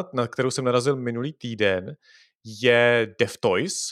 na kterou jsem narazil minulý týden, je DevToys.